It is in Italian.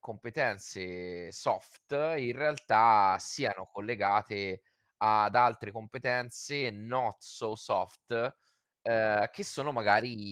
competenze soft in realtà siano collegate ad altre competenze not so soft eh, che sono magari